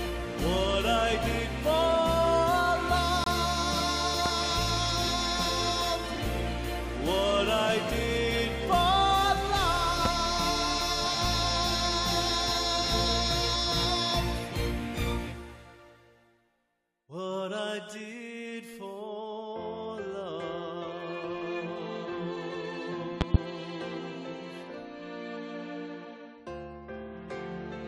for love. What I did for love. What I did for